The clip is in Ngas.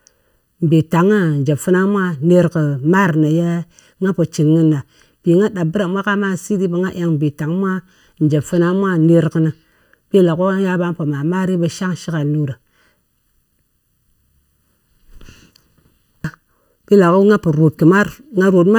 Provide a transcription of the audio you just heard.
mbìtang njèp fana mwa ner kɨ mar meye nga po cɨn kɨnɨ ɗa. Mpi nga ɗap bɨ ɗa mwa kwa mwa sit ɗi, ɓe nga eng mbìtang mwa njèp fana mwa ner kɨnɨ. Bi lè ko nga yal ɓe nga pò màr-mari ɓe shangshɨk ngan ɗo ɗa. bi le ko nga pò rot kɨ mar, nga rot mar